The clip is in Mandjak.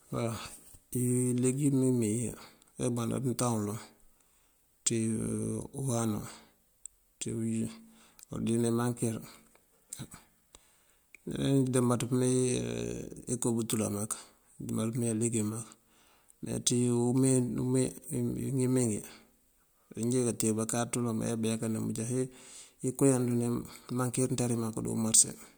Ileegum iyí mënmee yí ebandaţ mëntaŋ mëloŋ ţí uwáanu yul de mankir. Njí dëmbaţ pëmee iko bantulan mak, njí dëmbaţ pëmee ileegum mak. Më ţí ngí mee ngí manjá kantee bakáaţ uloŋ buyá kayá banëm bujá kee ikoo yan dune amankir mak dí umarëse